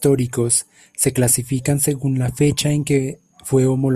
históricos se clasifican según la fecha en que fue